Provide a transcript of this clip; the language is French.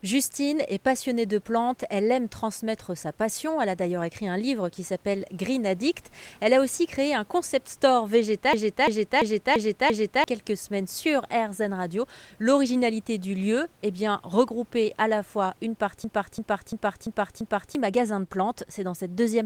Justine est passionnée de plantes, elle aime transmettre sa passion, elle a d'ailleurs écrit un livre qui s'appelle Green Addict, elle a aussi créé un concept store végétal quelques semaines sur Zen Radio. L'originalité du lieu, eh bien, regrouper à la fois une partie magasin de plantes. C'est dans cette deuxième